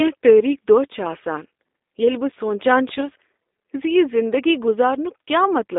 کٮ۪نٛہہ تاریک دۄہ چھ آسان ییٚلہ بہٕ سونٛچان چھس ز یہ زندگی گزارنک کیا مطلب